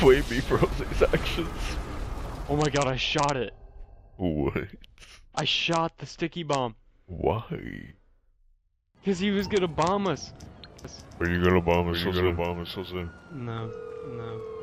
blame me for Jose's actions. Oh my god, I shot it. What? I shot the sticky bomb. Why? Because he was gonna bomb us. Are you gonna bomb us, Jose? No.